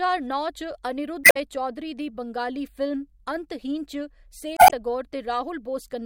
ज्हार नौ च, अनिरुद्ध राय चौधरी दी बंगाली फिल्म अंतहीन च सेन टैगोर ते राहुल बोस